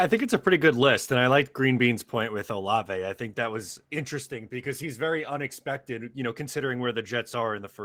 I think it's a pretty good list, and I liked Green Bean's point with Olave. I think that was interesting because he's very unexpected. You know, considering where the Jets are in the first